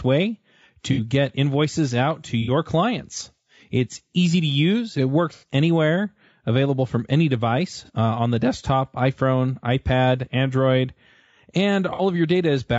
way to get invoices out to your clients. It's easy to use, it works anywhere, available from any device uh, on the desktop, iPhone, iPad, Android, and all of your data is backed